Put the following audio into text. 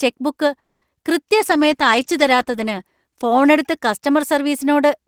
chequebook കൃത്യസമയത്ത് അയച്ചുതരാത്തതിന് phone എടുത്ത് കസ്റ്റമർ സർവീസിനോട്